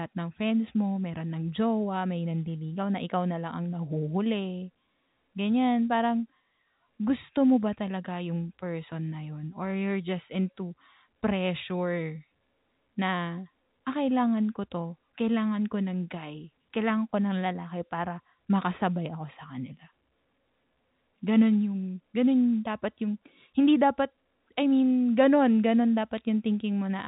lahat ng friends mo, meron ng jowa, may nanliligaw na ikaw na lang ang nahuhuli. Ganyan, parang gusto mo ba talaga yung person na yun? Or you're just into pressure na, ah, kailangan ko to, kailangan ko ng guy, kailangan ko ng lalaki para makasabay ako sa kanila. Ganon yung, ganon dapat yung, hindi dapat I mean, ganon, ganon dapat yung thinking mo na,